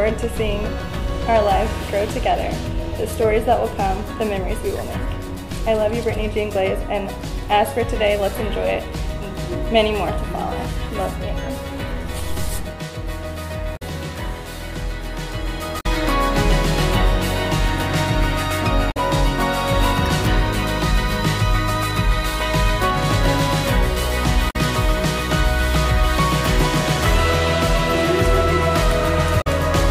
forward to seeing our lives grow together, the stories that will come, the memories we will make. I love you, Brittany Jean Glaze, and as for today, let's enjoy it. Many more to follow. Love you.